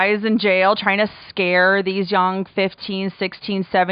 guys in jail trying to scare these young 15, 16, 17